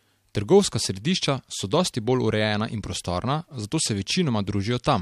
Trgovska središča so dosti bolje urejena in prostorna, zato se večinoma družijo